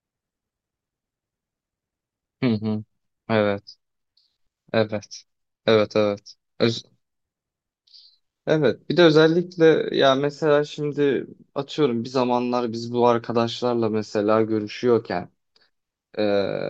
hı Evet, evet. Evet, evet. Evet, bir de özellikle ya mesela şimdi atıyorum bir zamanlar biz bu arkadaşlarla mesela görüşüyorken